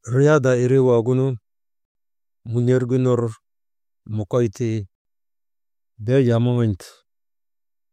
Riyaadaa irii waagunu mun̰ergin ner mokoyti, beejaa moŋon̰ti,